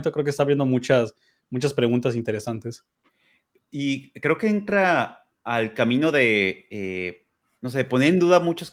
creo que está abriendo muchas, muchas preguntas interesantes. Y creo que entra al camino de, eh, no sé, poner en duda muchas